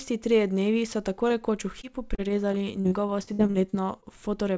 Tisti trije dnevi so tako rekoč v hipu prerezali njegovo sedemletno